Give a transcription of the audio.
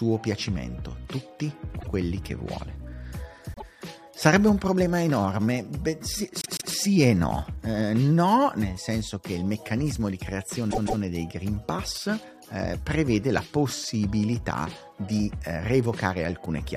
suo piacimento, tutti quelli che vuole. Sarebbe un problema enorme? Beh, sì, sì, e no. Eh, no, nel senso che il meccanismo di creazione dei Green Pass eh, prevede la possibilità di eh, revocare alcune